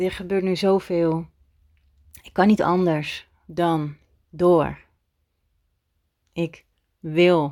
gebeurt nu zoveel. Ik kan niet anders dan door. Ik wil